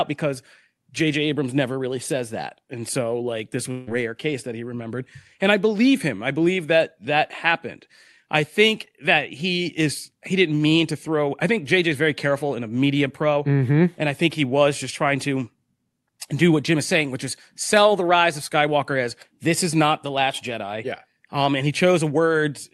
because J.J. Abrams never really says that. And so, like, this was rare case that he remembered. And I believe him. I believe that that happened. I think that he is, he didn't mean to throw, I think J.J. is very careful in a media pro. Mm-hmm. And I think he was just trying to do what Jim is saying, which is sell the rise of Skywalker as this is not the last Jedi. Yeah. Um, and he chose a words